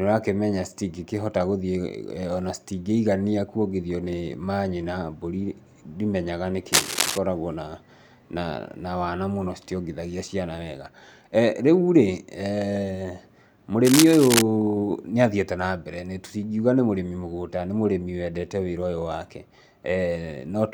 nĩũrakimenya citingĩigana kuongithio nĩ manyina tondũ ndimenyaga mbũri cikoragwo na wana mũno citiongithagia ciana wega. Rĩurĩ mũrĩmi ũyũ nĩathĩĩte na mbere, tũtingiuga nĩ mũrĩmi mũgũta, nĩ mũrĩmi wendete wĩra ũyũ wake, no